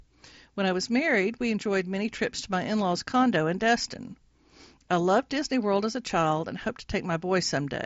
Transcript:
When I was married, we enjoyed many trips to my in law's condo in Destin. I loved Disney World as a child and hope to take my boy someday.